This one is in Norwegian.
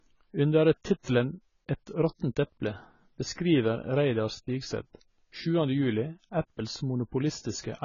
Under tittelen "Et råttent eple" beskriver Reidar Spigseth 7. juli Apples monopolistiske